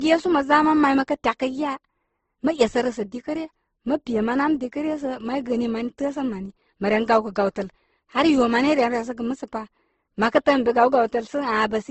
gesu mə za man may mə kər tyakə gufa, mə esərə sə dikəre. Mə pe manə am dikə re sə may gəənii mani fəə səm ani. Moren gawkə gawtəl har ywo mane i ren re sə gə musə pa. Məkə təə' mən be gaw gawtəl sə ghə bəsə